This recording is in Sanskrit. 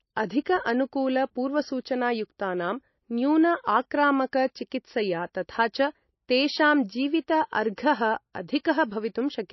अधिक अनुकूल पूर्वसूचना युक्तानां, न्यून आक्रामक चिकित्सया, तथा च तेषां जीवित अर्घः अधिकः भवितुं शक्यते।